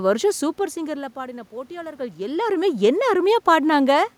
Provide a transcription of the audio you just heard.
வருஷம் சூப்பர் சிங்கர்ல பாடின போட்டியாளர்கள் எல்லாருமே என்ன அருமையா பாடினாங்க...!